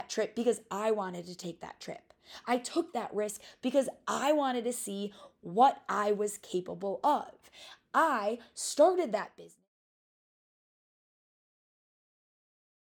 trip because I wanted to take that trip. I took that risk because I wanted to see what I was capable of. I started that business because I knew that I could. And